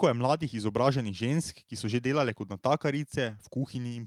je mladih izobraženih žensk, ki so že delale kot natakarice, v kuhinji in